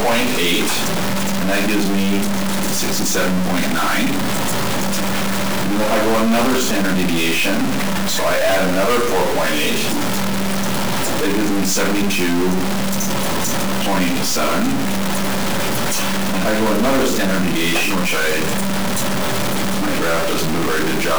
4.8, and that gives me 67.9. And then if I go another standard deviation, so I add another 4.8, that gives me 72.7. If I go another standard deviation, which I my graph doesn't do a very good job